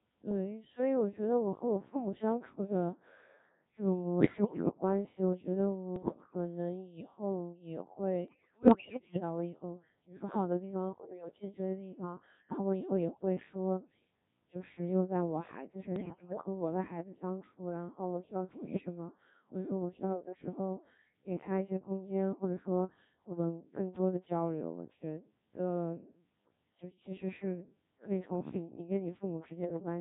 对，所以我觉得我和我父母相处的这种模式或者关系，我觉得我可能以后也会，我有学习到，我以后比如说好的地方或者有欠缺的地方，然后我以后也会说，就是用在我孩子身上，怎么和我的孩子相处，然后我需要注意什么，或者说我需要有的时候给他一些空间，或者说我们更多的交流，我觉得。的，就是其实是可以从 你你跟你父母之间的关